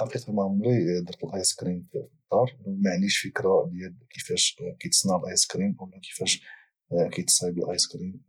الحقيقه ما عمرني درت الايس كريم في الدار وما عنديش فكره ديال كيفاش كيتصنع الايس كريم ولا كيفاش كي تصايب الايس كريم